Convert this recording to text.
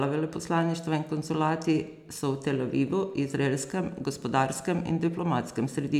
veleposlaništva in konzulati so v Tel Avivu, izraelskem gospodarskem in diplomatskem